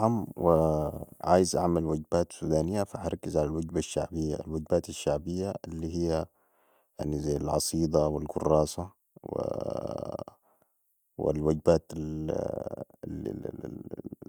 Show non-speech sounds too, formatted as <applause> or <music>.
وعيز أعمل وجبات سودانيه فا ح اركز علي الوجبات الشعبية الي هيا زي العصيده والقراصه و <hesitation> الوجبات